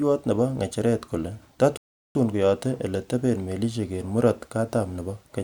nebo ng'echeret, kole tatun keyote ele taben melisiek en Murot katam nebo